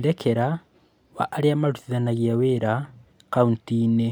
Mwerekera wa arĩa marutithanagia wĩra kaunti-inĩ